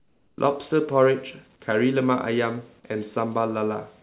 Lobster Porridge Kari Lemak Ayam and Sambal Lala